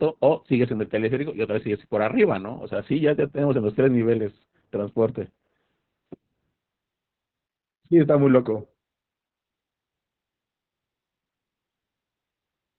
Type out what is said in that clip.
o sigues en el teleférico y otra vez sigues por arriba, ¿no? O sea, sí, ya, ya tenemos en los tres niveles transporte. Sí, está muy loco.